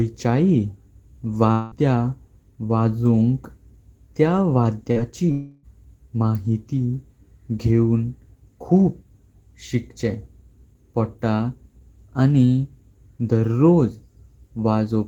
कोयचोई वाद्य वजोंक त्या वाद्याची माहिती घेन कुप शिकचें पडता। आनी दररोज